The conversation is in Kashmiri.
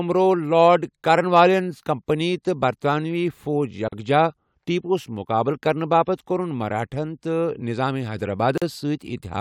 سو٘مبروو لارڈ کارن والین کمپنی تہٕ برطانوی فوج یخجا ، ٹیپوہس مُقابلہٕ كرنہٕ باپتھ کوٚرُن مرٲٹھاہن تہٕ نظام حیدرآبادس سۭتۍ اتحاد